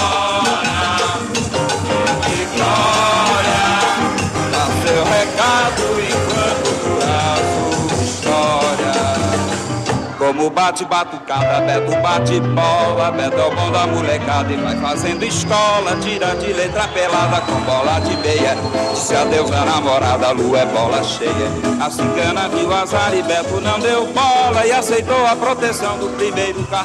batucada, Beto bate bola, Beto da molecada e vai fazendo escola, tira de letra pelada com bola de meia. Disse adeus a namorada, a lua é bola cheia. A cigana viu azar e Beto não deu bola e aceitou a proteção do primeiro